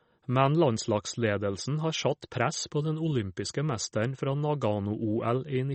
Men landslagsledelsen har satt press på den olympiske mesteren fra Nagano-OL i